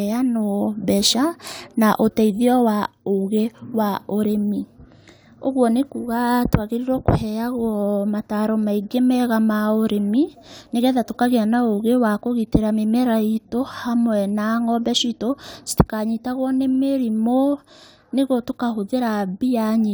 kũheanwo mbeca, na ũteithio wa ũgĩ wa ũrĩmi, ũguo nĩkuga twagĩrĩirwo kũheyagwo motaro maingĩ mega ma ũrĩmi, nĩgetha tũkagĩa na ũgĩ wa kũgitĩra mĩmera itũ hamwe na ng'ombe citũ citikanyitagwo nĩ mĩrimũ ,nĩguo tũkahũthĩra tũkahũthĩra mbia